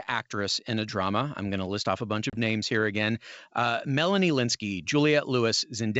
actress in a drama. I'm going to list off a bunch of names here again uh, Melanie Lynskey, Juliette Lewis,